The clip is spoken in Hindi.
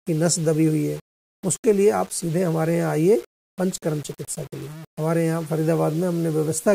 आपकी नस दबी हुई है उसके लिए आप सीधे हमारे यहाँ आइए पंचकर्म चिकित्सा के लिए हमारे यहाँ फरीदाबाद में हमने व्यवस्था